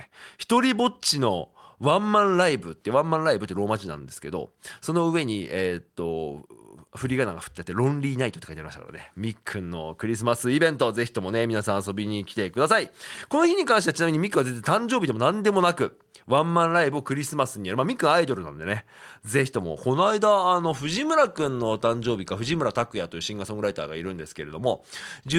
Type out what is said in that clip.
ね、一人ぼっちのワンマンライブって、ワンマンライブってローマ字なんですけど、その上に、えー、っと、振り仮名が振ってあって、ロンリーナイトって書いてありましたので、ね。ックくのクリスマスイベント、ぜひともね、皆さん遊びに来てください。この日に関してはちなみにミックは全然誕生日でも何でもなく、ワンマンライブをクリスマスにやる。まあ、ミックアイドルなんでね。ぜひとも、この間、あの、藤村くんの誕生日か、藤村拓也というシンガーソングライターがいるんですけれども、